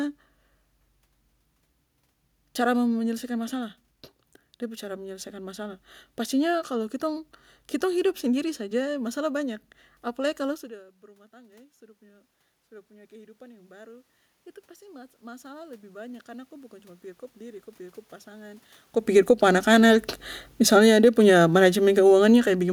cara menyelesaikan masalah de punya cara menyelesaikan de pu masalah pastinya kalo kitong kitong hidup sendiri saja maslah banyak apalagi kalo sudah berumah tangga sudah punya sudah punya kehidupan yang baru itu pasti masalah lebih banyak karena bukan cuma pikit ko pu diri ko pikir ko pu pasangan ko pikir anak anak misalnya de punya management keuangan kaya